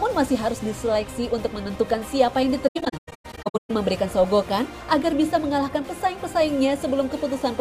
masih harus diseleksi untuk menentukan siapa yang diterima. Kemudian memberikan sogokan agar bisa mengalahkan pesaing-pesaingnya sebelum keputusan